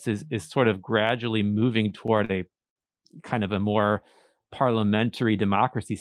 is is sort of gradually moving toward a kind of a more parliamentary democracy